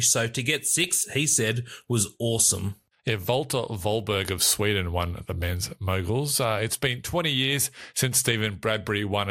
so to get six, he said, was awesome. Yeah, Walter Wallberg of Sweden won the men's moguls. Uh, it's been 20 years since Stephen Bradbury won